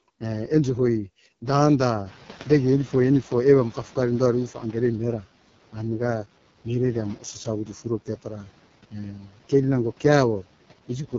e enjo hoi danda degi anifo anifo aimo kafka ando arufo handere imera amga mirere amo hosasa utufuro ketora e keri nango ke awo izi kuru